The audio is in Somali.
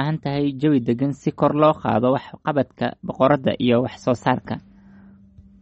baahan tahay jawi degan si kor loogu qaado waxqabadka boqoradda ee wax soo saarka.